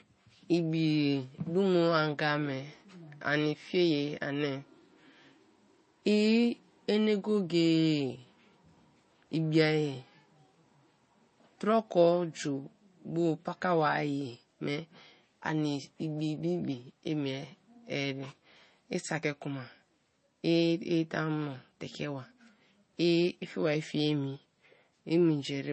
i bi dumo anga me ani fie ye ani, ene go-go-e ibi-a troko ju bo paka ma-i me ani ibi bi bi i mie ere, i saki kma i i tamuno teke ba, i i fie bai fiea emi, i minji ereba